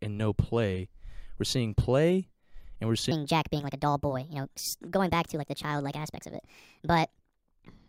and no play we're seeing play and we're seeing jack being like a doll boy you know going back to like the childlike aspects of it but